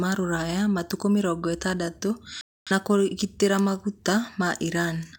ma rũraya matukũ mĩrongo ĩtandatũ ma kũgitĩra maguta ma Iran.